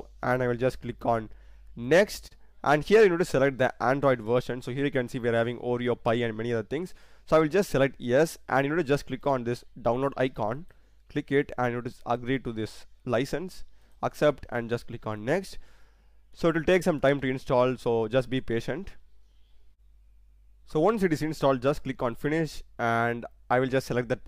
and I will just click on next and here you need to select the Android version so here you can see we're having Oreo Pi and many other things so I will just select yes and you need to just click on this download icon click it and you just agree to this license accept and just click on next so it will take some time to install so just be patient so once it is installed just click on finish and I will just select that